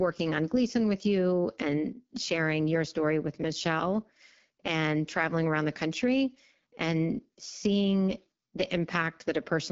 working on Gleason with you and sharing your story with Michelle and traveling around the country and seeing the impact that a personal